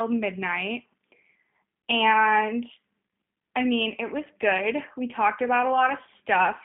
midnight, and. I mean, it was good. We talked about a lot of stuff.